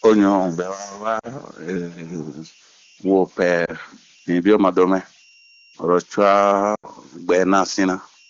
un o ɲu ŋɛwa wa eehhh wopɛɛ hinbio ma domɛ, oro cua bwɛn na sire